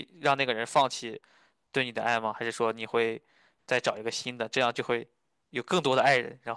让那个人放弃对你的爱吗？还是说你会再找一个新的，这样就会有更多的爱人，然